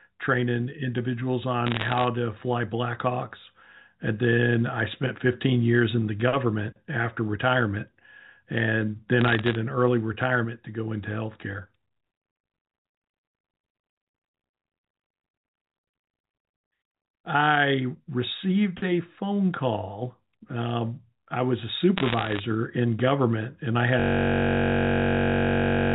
training individuals on how to fly Blackhawks. And then I spent 15 years in the government after retirement. And then I did an early retirement to go into healthcare. I received a phone call. Um, I was a supervisor in government and I had